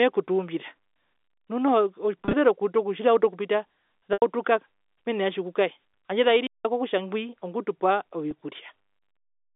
meekutuumbira nu noho opuzezo ku tjirautu okupita zautuka mene ya tjikukae handje zairirira kutja ingwi ongutupa ovikuria.